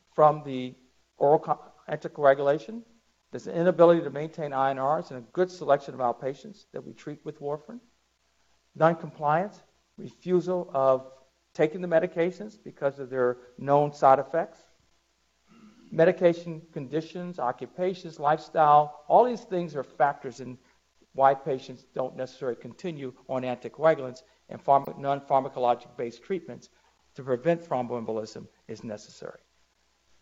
from the oral co- anticoagulation. There's an inability to maintain INRs in a good selection of our patients that we treat with warfarin. Non-compliance, refusal of taking the medications because of their known side effects. Medication conditions, occupations, lifestyle, all these things are factors in why patients don't necessarily continue on anticoagulants and pharma- non pharmacologic based treatments to prevent thromboembolism is necessary.